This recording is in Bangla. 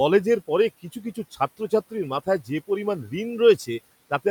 কলেজের পরে কিছু কিছু ছাত্রছাত্রীর মাথায় যে পরিমাণ ঋণ রয়েছে তাতে